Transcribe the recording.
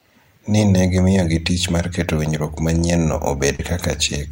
ni ne gimiyogi tich mar keto winjruok manyien-no obed kaka chik.